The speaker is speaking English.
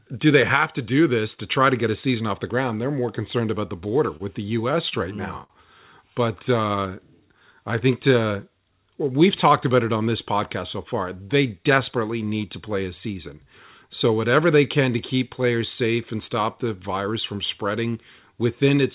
do they have to do this to try to get a season off the ground, they're more concerned about the border with the U.S. right mm. now. But uh, I think to well, we've talked about it on this podcast so far. They desperately need to play a season. So whatever they can to keep players safe and stop the virus from spreading within its